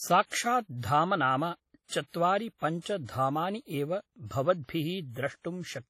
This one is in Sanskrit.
साक्षात् धाम नाम चत्वारि पञ्च धामानि एव भवद्भिः द्रष्टुं